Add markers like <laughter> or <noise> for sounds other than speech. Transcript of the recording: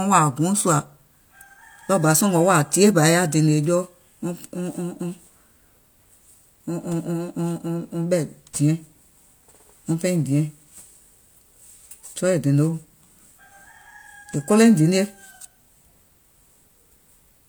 wàà guùŋ sùȧ, ɗɔɔ bȧ sɔ̀ngɔ̀ wàà tìyèe bà è yaà dìnìè jɔɔ <unintelligible> wɔŋ ɓɛ̀ diɛŋ, wɔŋ pɛìŋ diɛŋ, <unintelligible> <noise> è kòloìŋ dinie.